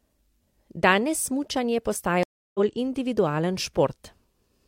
Danes smučanje postaja bolj individualen šport.